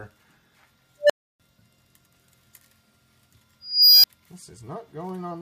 This is not going on